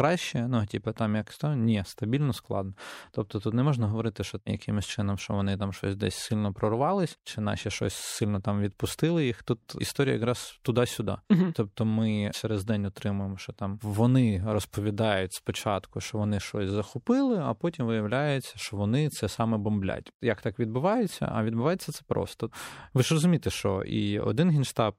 краще, ну, типу, там як то? ні, стабільно складно. Тобто тут не можна говорити, що якимось чином, що вони там щось десь сильно прорвались, чи наші щось сильно там відпустили їх. Тут історія якраз туди-сюди. uh Тобто ми через день отримуємо, що там вони розповідають спочатку, що вони щось захопили, а потім виявляється, що вони це саме бомблять. Як так відбувається? А відбувається це просто. Ви ж розумієте, розумієте, що і один генштаб,